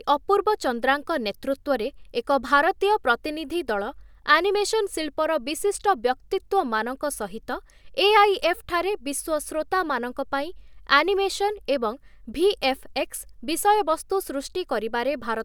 ଅପୂର୍ବ ଚନ୍ଦ୍ରାଙ୍କ ନେତୃତ୍ୱରେ ଏକ ଭାରତୀୟ ପ୍ରତିନିଧିଦଳ ଆନିମେସନ୍ ଶିଳ୍ପର ବିଶିଷ୍ଟ ବ୍ୟକ୍ତିତ୍ୱମାନଙ୍କ ସହିତ ଏଆଇଏଫ୍ ଠାରେ ବିଶ୍ୱ ଶ୍ରୋତାମାନଙ୍କ ପାଇଁ ଆନିମେସନ୍ ଏବଂ ଭିଏଫ୍‌ଏକ୍ସ ବିଷୟବସ୍ତୁ ସୃଷ୍ଟି କରିବାରେ